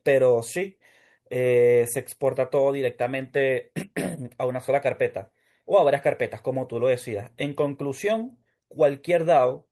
pero sí, eh, se exporta todo directamente a una sola carpeta o a varias carpetas, como tú lo decidas. En conclusión, cualquier DAW,